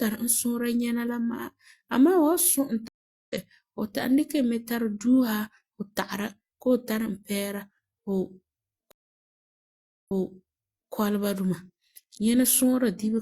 tari ba sɔɔra nyɛna la ma'a, amaa fu wan suɔ e ti fu ta'am dikɛ e mɛ tara duusa fu tagera la fu tara pɛɛra fu kɔleba duma. Nyɛna sɔɔra dibega